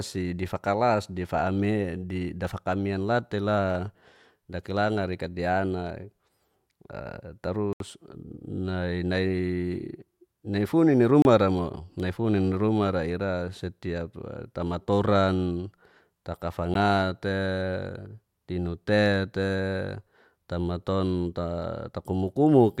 difakalas dafakamianla te la dakelangarikat dia ana, tarus nai funi nirumahra mo naifuni nirumara ira setiap tamatoran takafanga te dinute te tamaton takumu-kumu